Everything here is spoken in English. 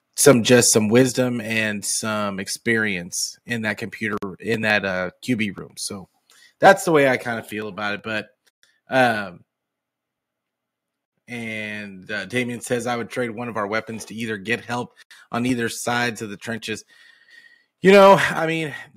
some just some wisdom and some experience in that computer in that uh QB room. So that's the way I kind of feel about it, but um, and uh, Damien says, I would trade one of our weapons to either get help on either sides of the trenches. You know, I mean,